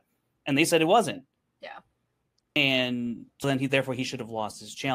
and they said it wasn't. Yeah. And so then he therefore he should have lost his